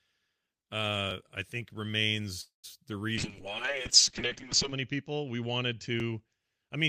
uh, I think, remains the reason why it's connecting with so many people. We wanted to, I mean,